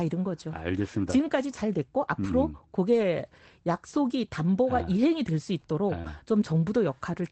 이런 거죠. 알겠습니다. 지금까지 잘 됐고 앞으로 음. 그게 약속이 담보가 에. 네. 이행이 될 수 있도록 에. 네. 좀 정부도 역할을